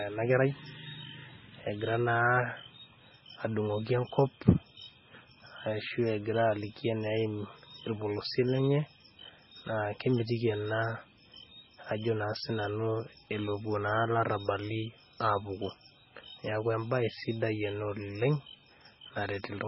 ena kerai egira naa adung'oki enkop ashu egira aliki eneim orpolosie lenye naa kemitiki ena ajo naa sinanu elopuo naa ilarrabali apuku niaku embaye sidai ena oleng naret